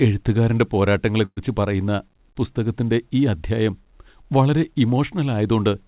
എഴുത്തുകാരന്റെ പോരാട്ടങ്ങളെക്കുറിച്ച് പറയുന്ന പുസ്തകത്തിന്റെ ഈ അധ്യായം വളരെ ഇമോഷണൽ ആയതോണ്ട്